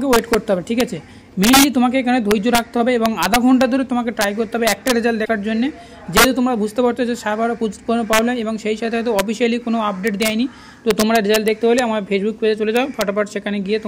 wait করতে হবে ঠিক আছে মেইনলি তোমাকে এখানে ধৈর্য রাখতে হবে এবং আধা ঘন্টা ধরে তোমাকে ট্রাই করতে হবে একটা রেজাল্ট দেখার জন্য যেহেতু তোমরা বুঝতে পারছো যে সার্ভারও প্রচুর কোনো প্রবলেম এবং সেই সাথে হয়তো অফিসিয়ালি কোনো আপডেট দেয়নি তো তোমরা রেজাল্ট দেখতে হলে আমার ফেসবুক পেজে চলে যাও ফটাফট সেখানে গিয়ে